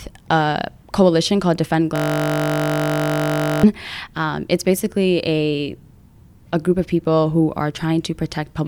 a coalition called Defend Um, it's basically a a group of people who are trying to protect public